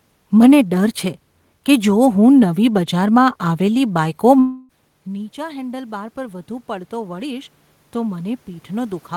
મને ડર છે કે જો હું નવી બજારમાં આવેલી બાઈકોમાં નીચા હેન્ડલબાર પર વધુ પડતો વળીશ તો મને પીઠનો દુખાવો